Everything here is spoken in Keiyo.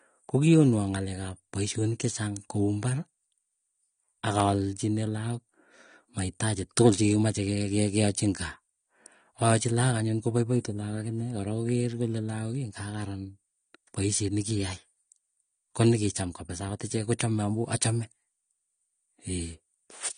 kokionwaa ng'alek ap paisyonik chechang kou mbarri. Akalchinee laaok maitaji tukul chekikimache ke ke keachi ing kaa. Aachi laaok anyuny kopaipaitu laok akine korok koker kole laakii ngakaran poisyet nekiyae. Konikicham kapisa agoat ichek kochame amuu achame ee.